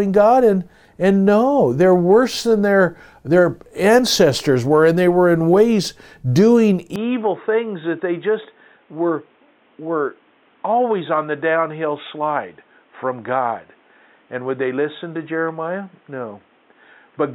God? And, and no, they're worse than their their ancestors were, and they were in ways doing evil things that they just were, were always on the downhill slide from God. And would they listen to Jeremiah? No. But